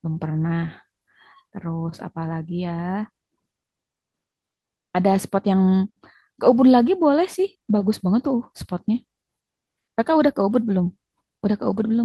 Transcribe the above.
Belum pernah. Terus apa lagi ya? Ada spot yang ke Ubud lagi boleh sih. Bagus banget tuh spotnya. Kakak udah ke Ubud belum? Udah ke Ubud belum?